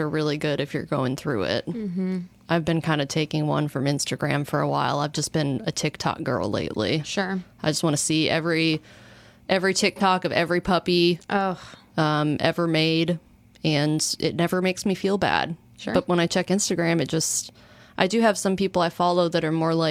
are really good if you're going through it. Mm-hmm. I've been kind of taking one from Instagram for a while. I've just been a TikTok girl lately. Sure. I just want to see every every TikTok of every puppy um, ever made, and it never makes me feel bad. Sure. But when I check Instagram, it just I do have some people I follow that are more